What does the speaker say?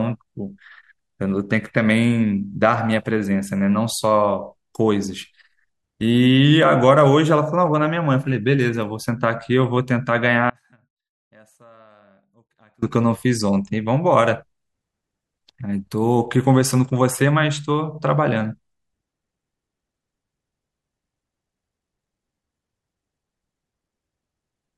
tipo, eu tenho que também dar minha presença, né? Não só coisas. E agora, hoje, ela falou, não, vou na minha mãe. Eu falei, beleza, eu vou sentar aqui, eu vou tentar ganhar que eu não fiz ontem. E vamos embora. Estou aqui conversando com você, mas estou trabalhando.